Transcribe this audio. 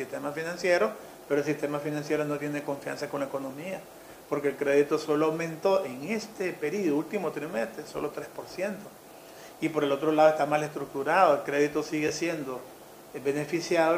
sistema financiero pero el sistema financiero no tiene confianza con la economía, porque el crédito solo aumentó en este periodo, último trimestre, solo 3%. Y por el otro lado está mal estructurado, el crédito sigue siendo beneficiado, el